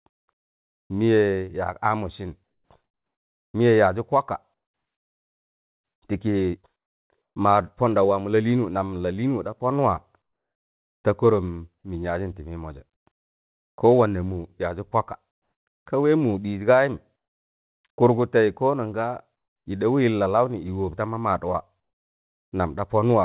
mịyẹ yaag amụdsịn mịyẹ yaazụ kwaka tịkị maad pọndaụ waamụ lalịịnwụ nam lalịịnwụ ɗa pọn waa ta kọrọm mịn yaajin ti mịịmọjẹ kowanne mụụ yaazụ kwaka ka wẹ mụụ ɗịịz gayịm, kụrgụtẹ kononga yịɗa wẹẹ lalaụnị yị wọp tama maadwaa nam da pọnwaa